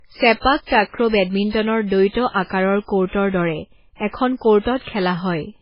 Sepak takraw বেডমিণ্টনৰ দ্বৈত আকাৰৰ কোৰ্টৰ দৰে এখন কোৰ্টত খেলা হয়।